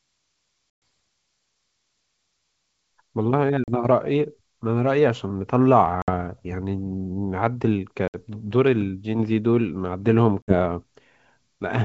والله يعني انا رايي انا رايي عشان نطلع آه، يعني نعدل كدور الجين زي دول نعدلهم ك